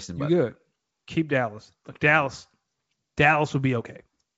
You're good. Keep Dallas. Look, Dallas. Dallas would be okay.